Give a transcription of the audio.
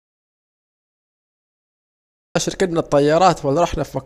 مكناش ركبنا الطيارات ولا روحنا في